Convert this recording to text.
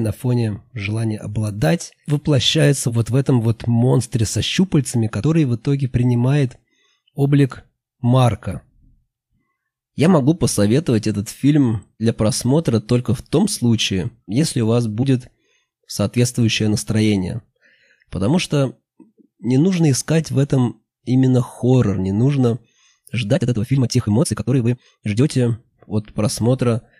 на фоне желания обладать воплощается вот в этом вот монстре со щупальцами, который в итоге принимает облик Марка. Я могу посоветовать этот фильм для просмотра только в том случае, если у вас будет соответствующее настроение. Потому что не нужно искать в этом именно хоррор, не нужно ждать от этого фильма тех эмоций, которые вы ждете от просмотра